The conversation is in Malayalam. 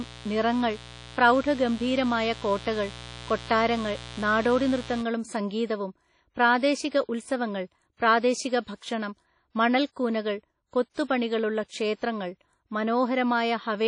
നിറങ്ങൾ, പ്രൌഢഗംഭീരമായ കോട്ടകൾ, കൊട്ടാരങ്ങൾ, നാടോടി നൃത്തങ്ങളും സംഗീതവും, പ്രാദേശിക ഉത്സവങ്ങൾ, പ്രാദേശിക ഭക്ഷണം, മണൽക്കൂനകൾ, കൊത്തുപണികളുള്ള ക്ഷേത്രങ്ങൾ, മനോഹരമായ